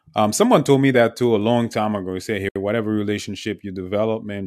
um, someone told me that too a long time ago. He said, "Hey, whatever relationship you develop, man,